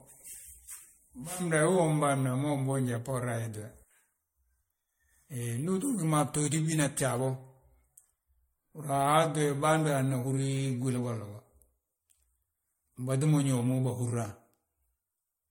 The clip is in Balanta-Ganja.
bâan be wii womi bâan we, a wi ma win boonji a bboorna ayet we? Ndu uto ñín mo a btooti bina bjaa bo. A waati we bân bégee, nna húr gwili golo. Mbatu moñe wommu bâhúrna,